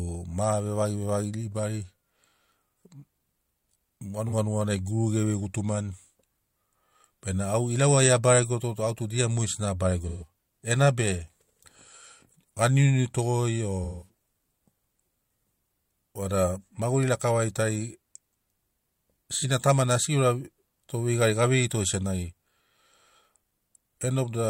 tu ma vevagivevagi ribari vanuga nuganai guru ge vei gutumani benamo au ilau ai a baregoto be au tu dia mogesina a baregoto enabe ga niuniu to goi o maguri lakavari tari sina tama na asi ge ura to veigari ga veito senagi end of da